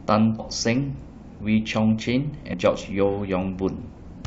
Tan Tock Seng Wee Chong Jin and George Yeo Yong Boon